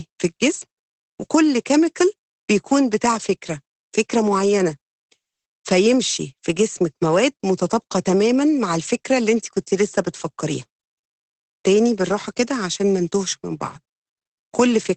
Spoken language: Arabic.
في الجسم وكل كيميكال بيكون بتاع فكره فكره معينه فيمشي في جسمك مواد متطابقه تماما مع الفكره اللي انت كنت لسه بتفكريها تاني بالراحه كده عشان ما نتوهش من بعض كل فكره